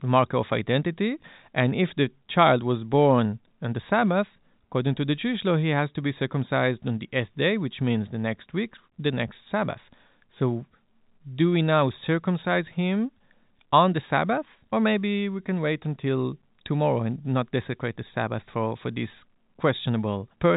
marker of identity, and if the child was born on the Sabbath, according to the Jewish law, he has to be circumcised on the eighth day, which means the next week, the next Sabbath. So, do we now circumcise him on the Sabbath, or maybe we can wait until tomorrow and not desecrate the Sabbath for, for this questionable